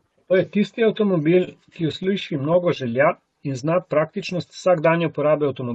To je tisti avtomobil, ki usliši mnogo želja in zna praktičnost vsakdanje uporabe